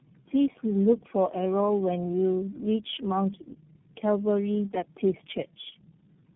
please look for Errol when you reach Mount Calvary Baptist Church